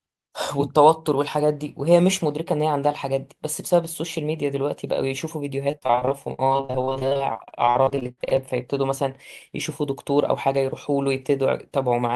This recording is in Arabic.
والتوتر والحاجات دي وهي مش مدركة ان هي عندها الحاجات دي بس بسبب السوشيال ميديا دلوقتي بقوا يشوفوا فيديوهات تعرفهم اه ده هو ده اعراض الاكتئاب فيبتدوا مثلا يشوفوا دكتور او حاجة يروحوا له يبتدوا يتابعوا معاه